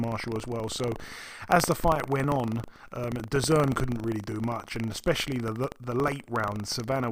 Marshall as well. So, as the fight went on, um, Dezurn couldn't really do much, and especially the, the, the late rounds, Savannah